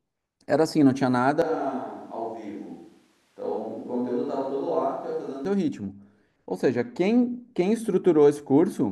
Era assim, não tinha nada ao vivo. Então, o conteúdo estava todo lá, tu ia fazendo teu ritmo. Ou seja, quem, quem estruturou esse curso